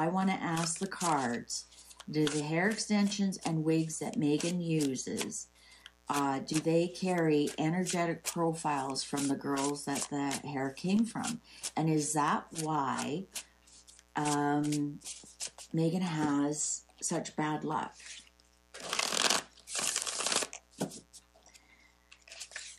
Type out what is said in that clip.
want to ask the cards do the hair extensions and wigs that Meghan uses, uh, do they carry energetic profiles from the girls that the hair came from? And is that why um, Meghan has such bad luck?